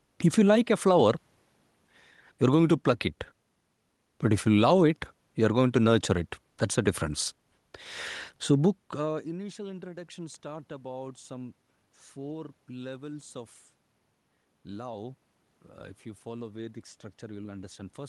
If you like a flower, you're going to pluck it. But if you love it, you're going to nurture it. That's the difference. So book uh, initial introduction start about some four levels of love. Uh, if you follow Vedic structure, you'll understand. First